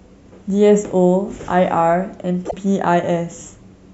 D S O I R and P I S